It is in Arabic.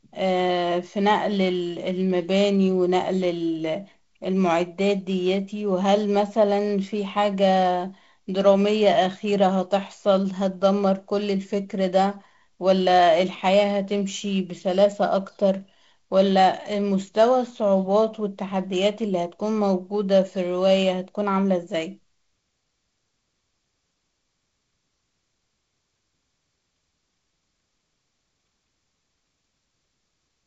آه، في نقل ال- المباني ونقل ال- المعدات دياتي وهل مثلا في حاجة درامية أخيرة هتحصل هتدمر كل الفكر ده ولا الحياة هتمشي بسلاسة أكتر ولا مستوى الصعوبات والتحديات اللي هتكون موجودة في الرواية هتكون عاملة إزاي؟